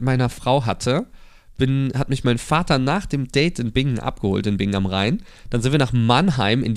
meiner Frau hatte, bin, hat mich mein Vater nach dem Date in Bingen abgeholt, in Bingen am Rhein. Dann sind wir nach Mannheim in